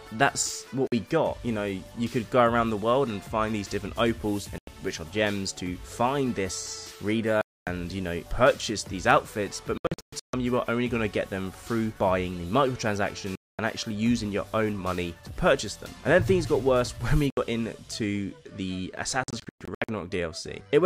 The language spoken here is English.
that's what we got. You know, you could go around the world and find these different opals and which are gems to find this Reda and you know purchase these outfits but most of the time you are only going to get them through buying the microtransactions and actually using your own money to purchase them and then things got worse when we got into the Assassin's Creed Ragnarok DLC. It